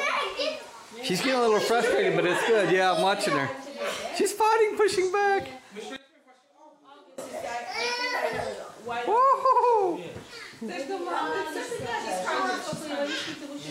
have to. She's getting a little frustrated, but it's good. Yeah, I'm watching her. She's fighting, pushing back. Oh. Whoa!